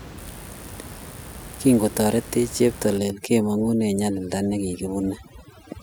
Kigotoretech cheptailel kemangu eng nyalilda negigibune